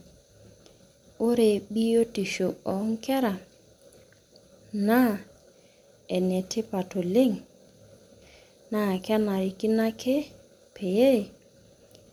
ore biotisho oonkera naa enetipat oleng. naa kenarikino ake pee